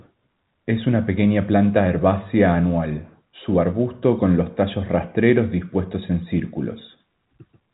Es una pequeña planta herbácea anual, subarbusto con los tallos rastreros dispuestos en círculos.